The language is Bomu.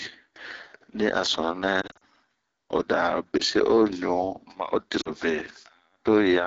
,din a sununɛ o da besi o ɲu, ma o dirobe a han to yaa.